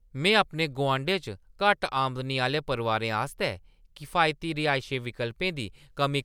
में अपने गुआंढै च घट्ट आमदनी आह्‌ले परोआरें आस्तै किफायती रिहायशी विकल्पें दी कमी